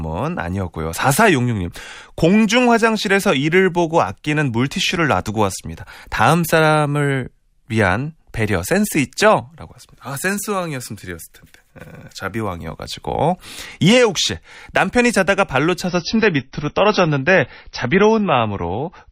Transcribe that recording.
아니었고요. 4466님. 공중 화장실에서 이를 보고 아끼는 물티슈를 놔두고 왔습니다. 다음 사람을 위한 배려 센스 있죠? 라고 했습니다. 아 센스왕이었으면 드렸을 텐데. 예, 자비왕이어가지고 이해옥 씨 남편이 자다가 발로 차서 침대 밑으로 떨어졌는데 자비로운 마음으로